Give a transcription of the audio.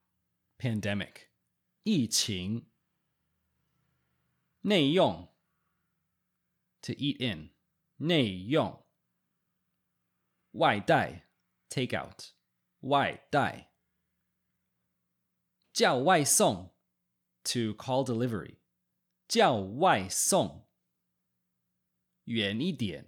pandemic. 疫情内用 to eat in. 内用外带 take out. 外带叫外送 to call delivery. 叫外送远一点